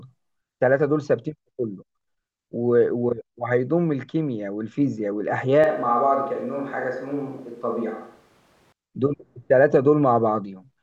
الثلاثة دول ثابتين في كله و- و- وهيضم الكيمياء والفيزياء والأحياء مع بعض كأنهم حاجة اسمهم الطبيعة دول الثلاثة دول مع بعضهم